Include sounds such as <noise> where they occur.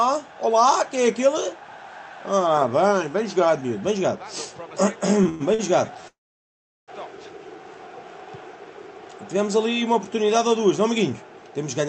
olá, quem é aquele? Ah, bem, bem jogado, miúdo, bem jogado. <coughs> bem jogado. Tivemos ali uma oportunidade ou duas, não, amiguinhos? Temos que